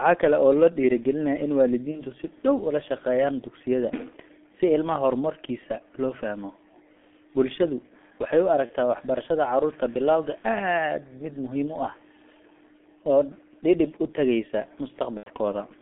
Waxa kale oo la dhiirrigeliyaa in waalidiintu si dhow ula shaqeeyaan dugsiyada, si ilmaha horumarkiisa loo fahmo. Bulshadu waxay u aragtaa waxbarashada carruurta bilowga ah mid muhiim ah oo dhidib u taagaysa mustaqbalkooda,